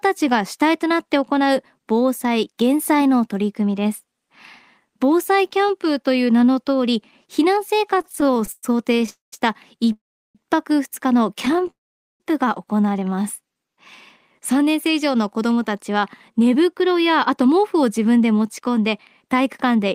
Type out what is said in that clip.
たちが主体となって行う防災減災の取り組みです防災キャンプという名の通り避難生活を想定した1泊2日のキャンプが行われます3年生以上の子どもたちは寝袋やあと毛布を自分で持ち込んで体育館で